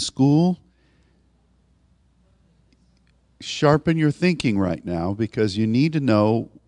school, sharpen your thinking right now because you need to know